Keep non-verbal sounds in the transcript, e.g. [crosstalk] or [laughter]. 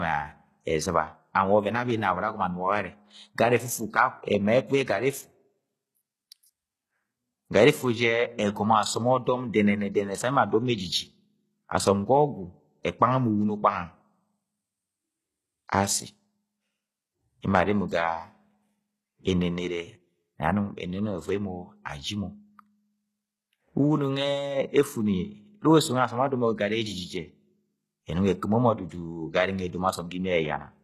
ẹgwama ezɨba and wa ọvẹn yẹ abẹ Inabọrọ agọmọ anuga warẹ gari [unintelligible] me ekwu ye gari efu. Gari efu jẹ ẹgomo asọm mo ejiji asọm ga ọgwu ekpanga mọ uwuno ukpanga, asin emo arre mo ga anẹnẹrẹ [unintelligible] nẹ ẹnọng ẹvoi emo aji mo. Uwuno ngẹ efuni ẹruk eso nge asọm adomo gari ejiji jẹ ẹnọng ekɨmo mọ dudu gari edomo asọm ga imi ẹyayana.